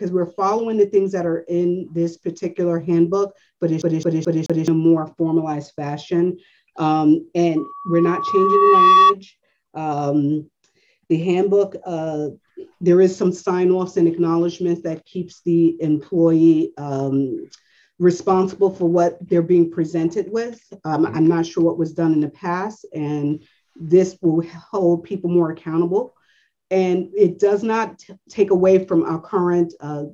because we're following the things that are in this particular handbook, but it's a more formalized fashion. Um, and we're not changing the language. Um, the handbook uh, there is some sign offs and acknowledgments that keeps the employee um, responsible for what they're being presented with. Um, I'm not sure what was done in the past, and this will hold people more accountable. And it does not take away from our current uh,